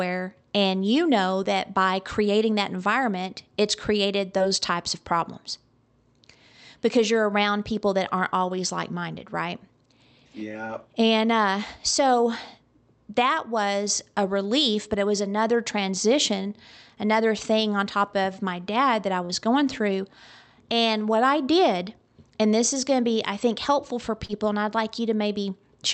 And you know that by creating that environment, it's created those types of problems because you're around people that aren't always like minded, right? Yeah. And uh, so that was a relief, but it was another transition, another thing on top of my dad that I was going through. And what I did, and this is going to be, I think, helpful for people, and I'd like you to maybe share